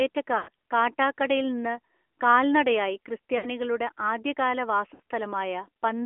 കുടിയേറ്റക്കാർ കാട്ടാക്കടയിൽ നിന്ന് കാൽനടയായി ക്രിസ്ത്യാനികളുടെ ആദ്യകാല വാസസ്ഥലമായ